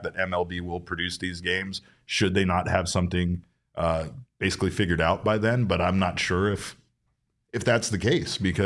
that MLB will produce these games should they not have something uh, basically figured out by then. But I'm not sure if if that's the case